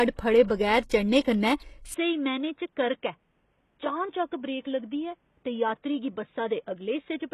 फड़े बगैर चढ़ने कन्नै स्हेई मैह्‌नें च करक ऐ। चानचक्क ब्रेक लगदी ऐ ते यात्री गी बस्सा दे अगले हिस्से च